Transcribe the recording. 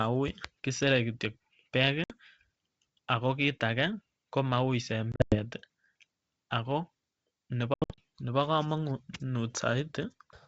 maui kisere kityok pek kii ako kit age komau semberet tii ako nebo komonut soiti